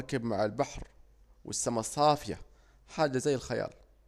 مع البحر والسما الصافية حاجة زي الخيال